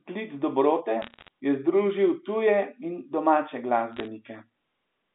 Klic dobrote je združil tuje in domače glasbenike.